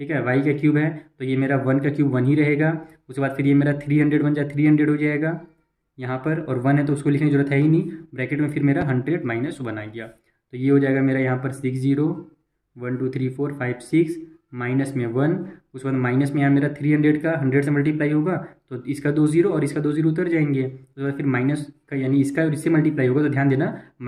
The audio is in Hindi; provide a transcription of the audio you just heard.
ठीक है वाई का क्यूब है तो ये मेरा वन का क्यूब वन ही रहेगा उसके बाद फिर ये मेरा थ्री हंड्रेड बन जाए थ्री हंड्रेड हो जाएगा यहाँ पर और वन है तो उसको लिखने की जरूरत है ही नहीं ब्रैकेट में फिर मेरा हंड्रेड माइनस वन आ गया तो ये हो जाएगा मेरा यहाँ पर six zero one two three four five six minus में वन उसके बाद माइनस में यहाँ मेरा थ्री हंड्रेड का हंड्रेड से मल्टीप्लाई होगा तो इसका दो जीरो और इसका दो जीरो उतर जाएंगे उसके बाद फिर माइनस का यानी इसका और इससे मल्टीप्लाई होगा तो ध्यान देना